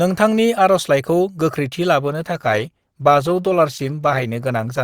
नोंथांनि आर'जलाइखौ गौख्रैथि लाबोनो थाखाय 500 डलारसिम बाहायनो गोनां